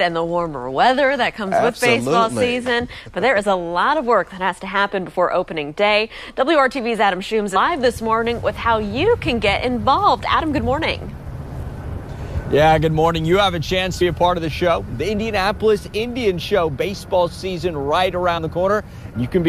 and the warmer weather that comes Absolutely. with baseball season. But there is a lot of work that has to happen before opening day. WRTV's Adam Schumes live this morning with how you can get involved. Adam, good morning. Yeah, good morning. You have a chance to be a part of the show. The Indianapolis Indian Show baseball season right around the corner. You can be